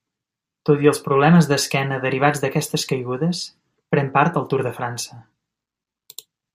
Tot i els problemes d'esquena derivats d'aquestes caigudes pren part al Tour de França.